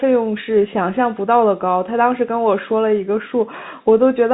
费用是想象不到的高。他当时跟我说了一个数，我都觉得